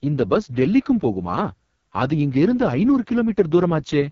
இந்த பஸ் டெல்லிக்கும் போகுமா அது இங்க இருந்து ஐநூறு கிலோமீட்டர் தூரமாச்சே?